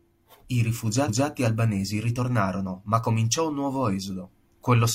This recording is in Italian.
I rifugiati albanesi ritornarono ma cominciò un nuovo esodo, quello